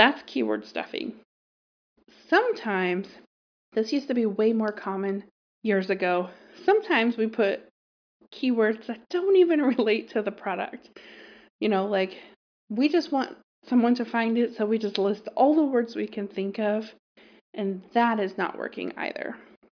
That's keyword stuffing. Sometimes, this used to be way more common years ago, sometimes we put keywords that don't even relate to the product. You know, like we just want someone to find it, so we just list all the words we can think of, and that is not working either.